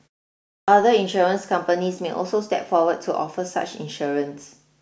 other insurance companies may also step forward to offer such insurance